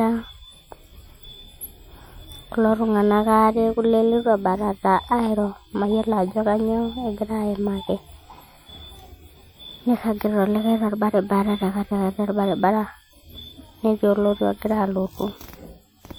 kulo tunganak aare leitu ebatata, aairo, mayiolo ajo kainyoo egira aimaki, neiragita olikae tolbaribara, netii orori ogira alotu.